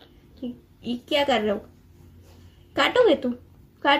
ये क्या कर रहे हो काटोगे तुम